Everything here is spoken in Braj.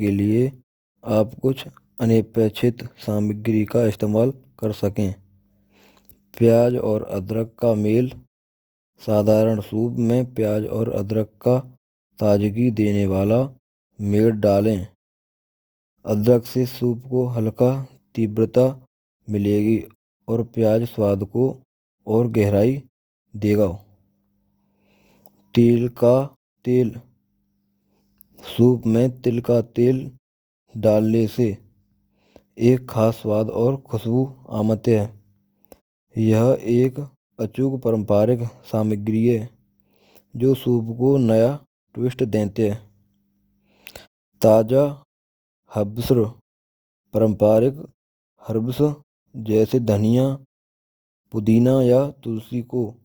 ke lie. Aap kuchh anekshit samagree ka istamaal kar saken. Pyaaj aur adarak ka mel saadhaaran soup mein pyaaj aur adarak ka taajgi dene vaalo med daalen. Adarak se soup ko halka tivrata milegee. Aur pyaaj svaad ko aur gehrai dego. Til ka tel soup mai til ka tail dalne se ek khasbaat khushboo avat hay. Yah ek achuk pramparik samagree hay. Jo soup ko nya taste deyte hay. Taaja herbes pramparik herbes jaise dhaniya, paudina ya tulsi ko